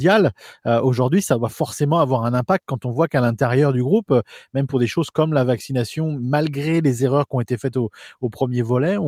mondiale, euh, aujourd'hui, ça va forcément avoir un impact quand on voit qu'à l'intérieur du groupe, euh, même pour des choses comme la vaccination, malgré les erreurs qui ont été faites au, premier volet, on